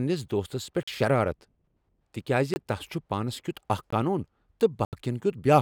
پنٛنس دوستس پیٹھ شرارت تکیاز تس چھ پانس کیتھ اکھ قانون تہٕ باقین کیتھ بیاکھ